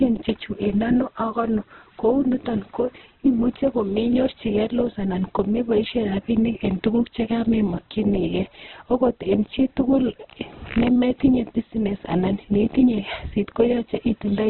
ichechu en ano ak ano kouniton koimuche komenyorchigee loss ana komeboisien rapinik en tuguk chekamemokyinigee okot en chitugul nemetinye business anan neitnye kasit koyoche itindoi